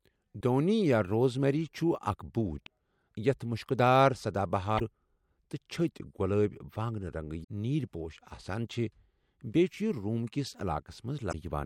دونؠ یا روزمیری چھُ اَکھ بوٹؠ یَتھ مُشکٕدار سدا بہار تہٕ چھٔتؠ، گۄلٲبؠ، وانٛگنہِ رنٛگ نیٖل پوش آسان چھٕ بیٚی چھُ یہِ روم کِس علاقس مَنٛز لبنہٕ یوان.